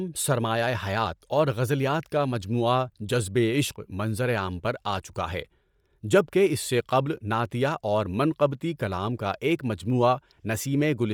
سرمایۂ حیات اور غزلیات کا مجموعہ جذبِ عشق منظرِ عام پر آچکا ہے جبکہ اس سے قبل نعتیہ اور منقبتی کلام کا ایک مجموعہ نسیمِ